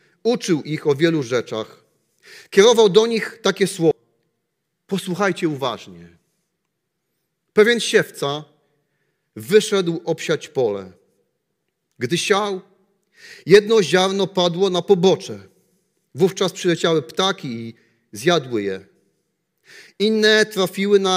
uczył ich o wielu rzeczach. Kierował do nich takie słowa: Posłuchajcie uważnie. Pewien siewca wyszedł obsiać pole. Gdy siał, jedno ziarno padło na pobocze. Wówczas przyleciały ptaki i zjadły je. Inne trafiły na